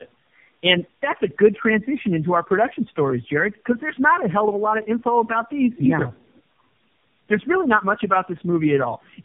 it. And that's a good transition into our production stories, Jared, because there's not a hell of a lot of info about these either. No. There's really not much about this movie at all,